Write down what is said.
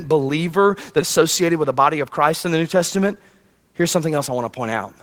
believer that associated with the body of Christ in the New Testament, here's something else I want to point out.